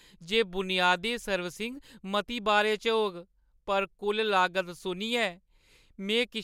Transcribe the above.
जे बुनियादी सर्विसिंग मती बारे च होग, पर कुल लागत सुनियै में किश